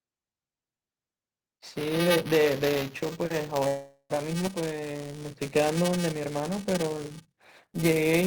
sí, de, de, de hecho, pues ahora mismo pues me estoy quedando donde mi hermano, pero l- llegué y